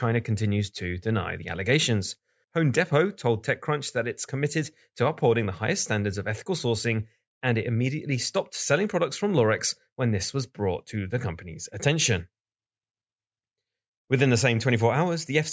China continues to deny the allegations. Home Depot told TechCrunch that it's committed to upholding the highest standards of ethical sourcing, and it immediately stopped selling products from Lorex when this was brought to the company's attention. Within the same 24 hours, the